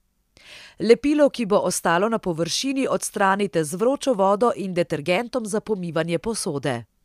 Lepilo, ki bo ostalo na površini, odstranite z vročo vodo in detergentom za pomivanje posode.